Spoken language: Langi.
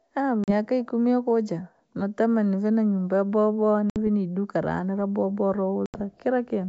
miaka ikumi yookuuja, nootamani nivee na nyumbaa yaboowa bowa, nive naiduka rane raboowa bowa, rouza kira kintuu.